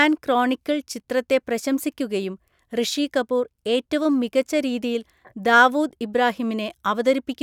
Chronicle ചിത്രത്തെ പ്രശംസിക്കുകയും റിഷി കപൂർ ഏറ്റവും മികച്ച രീതിയിൽ ദാവൂദ് ഇബ്രാഹീമിനെ അവതരിപ്പിക്കുന്നുവെന്നും